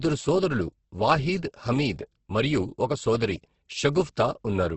ఇద్దరు సోదరులు వాహీద్, హమీద్ మరియు ఒక సోదరి షగుఫ్తా ఉన్నారు.